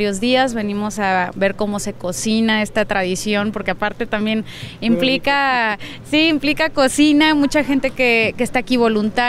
varios días, venimos a ver cómo se cocina esta tradición, porque aparte también implica, sí, implica cocina, mucha gente que, está aquí voluntaria,